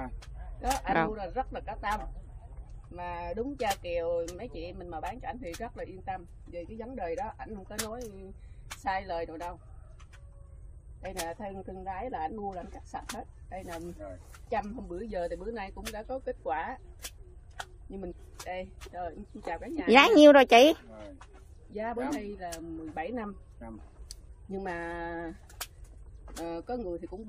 đó anh mua là rất là cá tâm mà đúng cha kiều mấy chị mình mà bán cho ảnh thì rất là yên tâm về cái vấn đề đó ảnh không có nói sai lời đâu đâu đây là thân thân gái là anh mua là ảnh cắt sạch hết đây là chăm hôm bữa giờ thì bữa nay cũng đã có kết quả như mình đây rồi chào cả nhà giá nhiêu rồi chị giá bữa nay là 17 năm năm nhưng mà uh, có người thì cũng